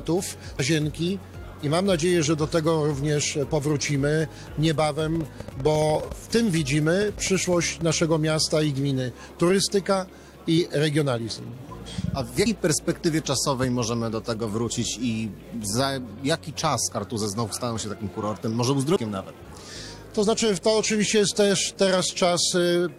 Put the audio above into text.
łazienki, i mam nadzieję, że do tego również powrócimy niebawem, bo w tym widzimy przyszłość naszego miasta i gminy. Turystyka i regionalizm. A w jakiej perspektywie czasowej możemy do tego wrócić i za jaki czas Kartuze znowu staną się takim kurortem, może uzdrowiskiem nawet? To znaczy, to oczywiście jest też teraz czas y,